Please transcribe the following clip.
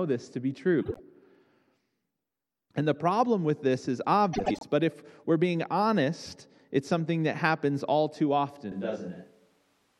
this to be true. And the problem with this is obvious, but if we're being honest, it's something that happens all too often, doesn't it?